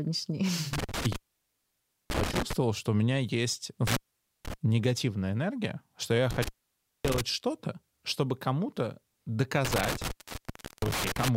сегодняшней почувствовал, что у меня есть негативная энергия, что я что-то, чтобы кому-то доказать, кому-то,